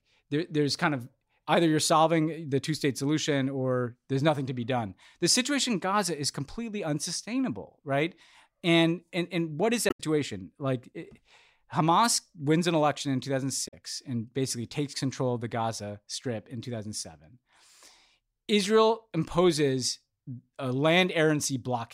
there, there's kind of either you're solving the two state solution or there's nothing to be done. The situation in Gaza is completely unsustainable, right? And and and what is situation like? It, eh, Hamas wins an election in 2006 and basically takes control of the Gaza Strip in 2007. Israel imposes a land air and sea